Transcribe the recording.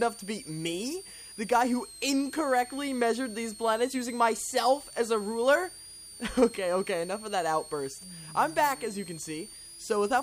enough to beat me? The guy who incorrectly measured these planets using myself as a ruler? okay, okay, enough of that outburst. I'm back, as you can see. So without